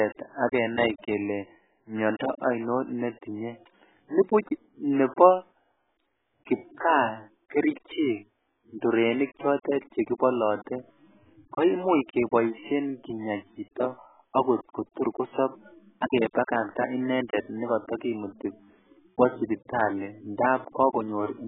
ak kenai keke inended kenai kele miondoo ainon netinye nibuch nebo kipkaa kerichek indorenik chotet chekibolote ko imuch kdboishen kinya chito akot kotor kosob ak kebakach inended nekatakimuti kwoo sipitali indap amun kakonyor